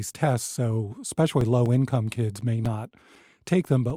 tests. So especially low income kids may not take them, but